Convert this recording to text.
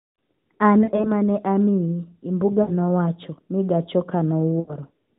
An ema ne amiyi", Imbuga nowacho, mi Gachoka nowuoro.